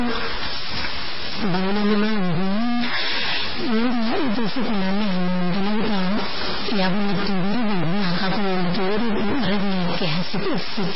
vana no meh na buan. I gen hikta, i to suk o n a ma hanan. Pah no kipah hiav na tomber kipah gunah kakoe a non pah meh tomber reh roh na e keh, a sih- a sih